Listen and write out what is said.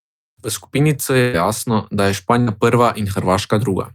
V skupini C je jasno, da je Španija prva in Hrvaška druga.